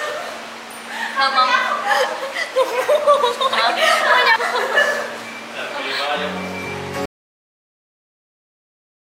thơm không? Thơm.